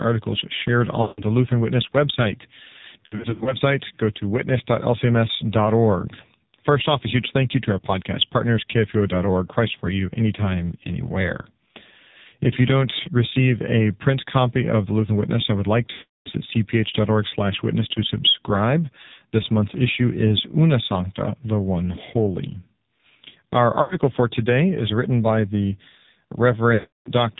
articles shared on the Lutheran Witness website. To visit the website, go to witness.lcms.org. First off, a huge thank you to our podcast partners, kfuo.org, Christ for you, anytime, anywhere. If you don't receive a print copy of the Lutheran Witness, I would like Visit cph.org slash witness to subscribe. This month's issue is Una Sancta, the One Holy. Our article for today is written by the Reverend Dr.